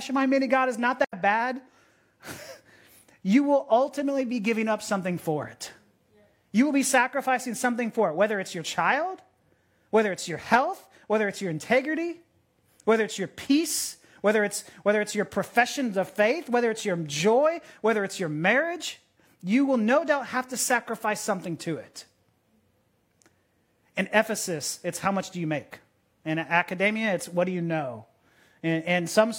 my mini God is not that bad. you will ultimately be giving up something for it. You will be sacrificing something for it, whether it's your child, whether it's your health, whether it's your integrity, whether it's your peace, whether it's, whether it's your professions of faith, whether it's your joy, whether it's your marriage. You will no doubt have to sacrifice something to it. In Ephesus, it's how much do you make? In academia, it's what do you know? In, in some